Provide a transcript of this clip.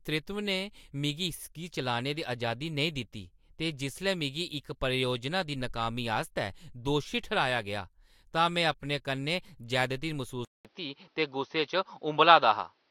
नेतृत्व ने मिगी इसगी चलाने दी अजादी नेईं दित्ती ते जिसलै मिगी इक परियोजना दी नाकामी आस्तै दोशी ठर्‌हाया गेआ तां में अपने कन्नै जैदती मसूस कीती ते गुस्से च उब्बला दा हा।